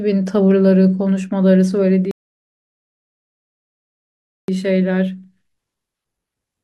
beni tavırları, konuşmaları, söylediği şeyler.